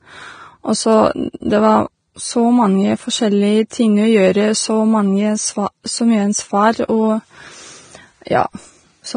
Og så det var så mange forskjellige ting å gjøre, så mange sva så mye ansvar, og, ja,